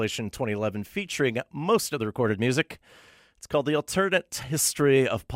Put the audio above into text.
in 2011 featuring most of the recorded music. It's called The Alternate History of